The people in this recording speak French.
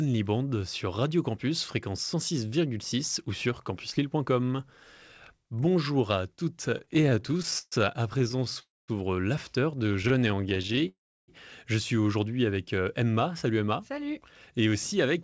Band sur Radio Campus, fréquence 106,6 ou sur campuslille.com. Bonjour à toutes et à tous. À présent s'ouvre l'after de Jeunes et Engagés. Je suis aujourd'hui avec euh, Emma. Salut Emma. Salut. Et aussi avec